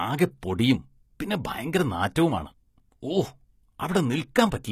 ആകെ പൊടിയും പിന്നെ ഭയങ്കര നാറ്റവുമാണ്, ഓ, അവിടെ നില്‍ക്കാന്‍ പറ്റില്ല.